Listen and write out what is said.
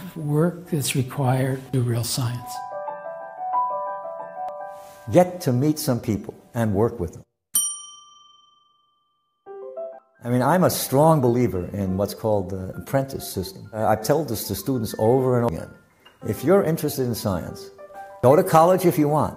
work that's required do real science. Get to meet some people and work with them. I mean, I'm a strong believer in what's called the uh, apprentice system. Uh, I've told this to students over and again. If you're interested in science, go to college if you want.